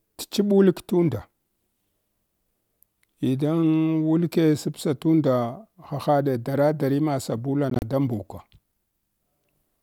t’ chiɓ wulk tunda idan wulke sansa tunda hahaɗe dara-darima sabulana da mbuka